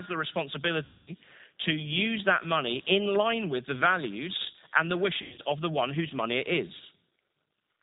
the responsibility to use that money in line with the values and the wishes of the one whose money it is.